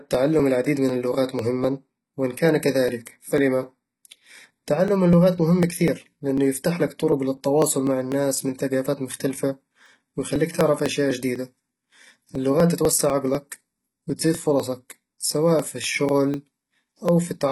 تعلم العديد من اللغات مهمًا، وإن كان كذلك، فلِمَ؟ تعلم اللغات مهم كثير، لأنه يفتح لك طرق للتواصل مع ناس من ثقافات مختلفة ويخليك تعرف أشياء جديدة اللغات توسع عقلك وتزيد فرصك سواء في الشغل أو في